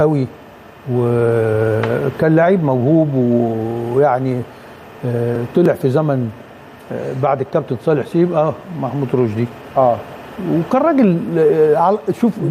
قوي وكان لعيب موهوب ويعني آه، طلع في زمن آه، بعد الكابتن صالح سيب اه محمود رشدي اه وكان راجل آه، شوف